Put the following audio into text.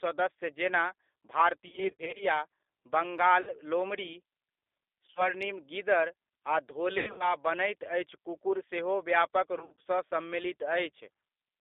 सदस्य जेना भारतीय भेड़िया, बङ्गाल लोमड़ी, स्वर्णिम गीदड़, आ धोले वा बनैत अछि कुकुर सेहो व्यापक रूपसँ सम्मिलित अछि।